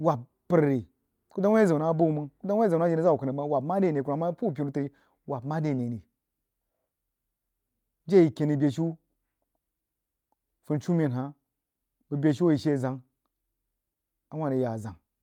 waab npər ri kuh dang le wuin a zəm nah bih wuh mang kənəng bih kuruman mah puh wah pinu tri a yi mare ane re jie yi ken nəng beshiu funshela hah bəg beshiu a yi shii zang a wah rig yah zəng